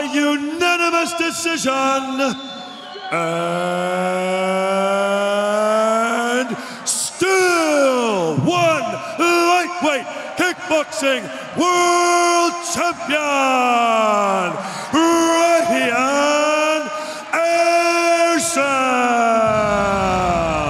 unanimous decision and still one lightweight kickboxing world champion